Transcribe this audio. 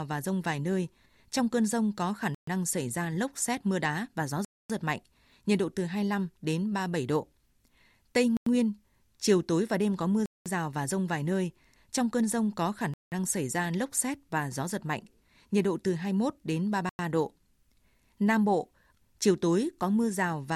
và rông vài nơi. Trong cơn rông có khả năng xảy ra lốc xét mưa đá và gió giật mạnh. Nhiệt độ từ 25 đến 37 độ. Tây Nguyên, chiều tối và đêm có mưa rào và rông vài nơi. Trong cơn rông có khả năng xảy ra lốc xét và gió giật mạnh, nhiệt độ từ 21 đến 33 độ. Nam Bộ, chiều tối có mưa rào